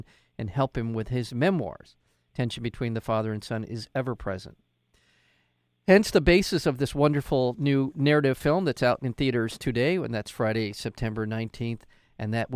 and help him with his memoirs. Tension between the father and son is ever present. Hence, the basis of this wonderful new narrative film that's out in theaters today, and that's Friday, September 19th, and that